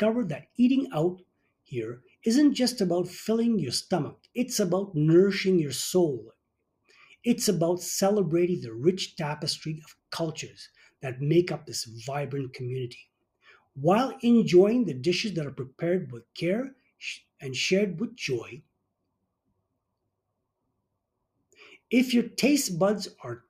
that eating out here isn't just about filling your stomach, it's about nourishing your soul. It's about celebrating the rich tapestry of cultures that make up this vibrant community. While enjoying the dishes that are prepared with care and shared with joy. If your taste buds are